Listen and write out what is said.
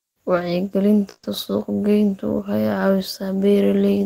Wacyigelinta suuqgeyntu waxay caawisaa beeralayda.